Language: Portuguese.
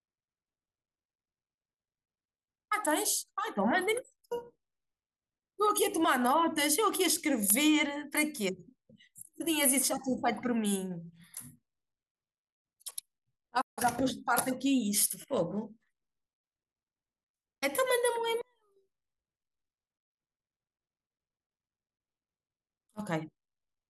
Ah, tens? Ah, então mandem-me. Eu aqui a tomar notas, eu aqui a escrever, para quê? Tu tinhas isso já tudo feito por mim. Ah já pus de parte aqui isto, fogo. Então manda-me um e-mail. Ok.